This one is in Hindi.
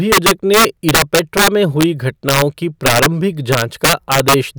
अभियोजक ने इरापेट्रा में हुई घटनाओं की प्रारंभिक जाँच का आदेश